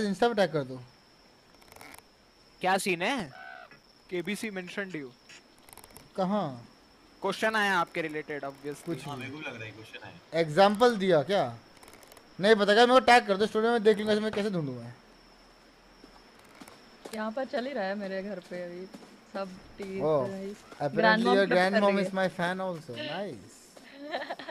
Insta पे tag कर दो क्या सीन है केबीसी मेंशन ड्यू कहां क्वेश्चन आया आपके रिलेटेड ऑब्वियसली कुछ हाँ, मेरे को लग रहा है क्वेश्चन आया एग्जांपल दिया क्या नहीं पता क्या मेरे को टैग कर दो स्टूडियो में देख लूंगा इसमें कैसे ढूंढूं मैं यहां पर चल ही रहा है मेरे घर पे अभी सब TV apparently your mom is my fan also nice